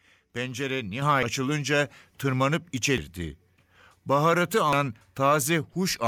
Pencere nihayet açılınca tırmanıp içeri girdi. Baharatı andıran taze huş